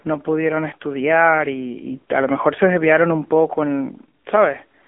no pudieron estudiar y, y a lo mejor se desviaron un poco en, ¿sabes?